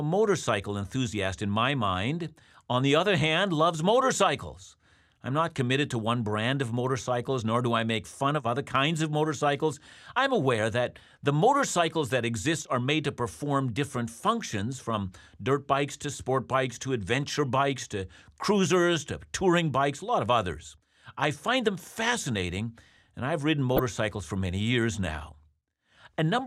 a motorcycle enthusiast in my mind, on the other hand, loves motorcycles. I'm not committed to one brand of motorcycles, nor do I make fun of other kinds of motorcycles. I'm aware that the motorcycles that exist are made to perform different functions from dirt bikes to sport bikes to adventure bikes to cruisers to touring bikes, a lot of others. I find them fascinating, and I've ridden motorcycles for many years now. A number